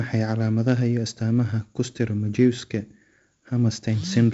maxay calaamadaha iyo astaamaha Kuster Majewski Hammerstein